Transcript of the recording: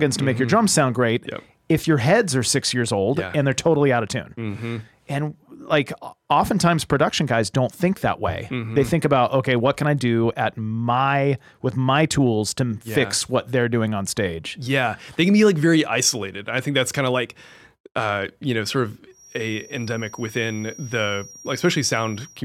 to mm-hmm. make your mm-hmm. drums sound great yep. if your heads are six years old yeah. and they're totally out of tune. Mm-hmm. And like oftentimes production guys don't think that way. Mm-hmm. They think about okay, what can I do at my with my tools to yeah. fix what they're doing on stage. Yeah, they can be like very isolated. I think that's kind of like uh, you know, sort of a endemic within the especially sound